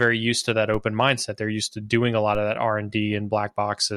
very used to that open mindset. They're used to doing a lot of that R and D in black boxes,